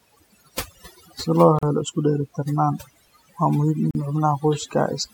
Si loo helo isku dheelitirnaan, waa muhiim in xubnaha qoyska